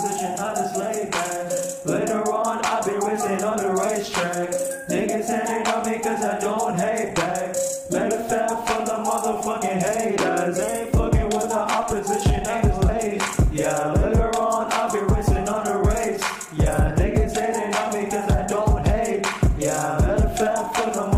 on the racetrack. Niggas hating on me cause I don't hate back. Matter of fact, full motherfucking haters. Ain't fucking with the opposition, niggas late. Yeah,